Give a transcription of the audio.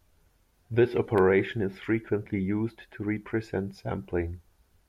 This operation is frequently used to represent sampling.